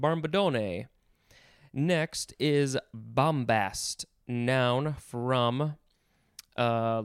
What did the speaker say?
barbadone. Next is bombast, noun from uh,